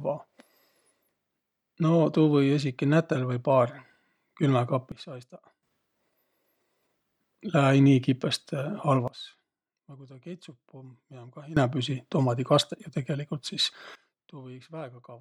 No tuu või esiki nätäl vai paar külmäkapih saistaq. Lää-äi nii kipõstõ halvas. A ku tuu ketsup om, miä om kah inämbüisi tomadikastõq jo tegeligult, sis tuu või iks väega kavva